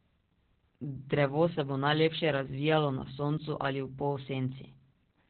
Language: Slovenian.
Drevo se bo najlepše razvijalo na soncu ali v polsenci.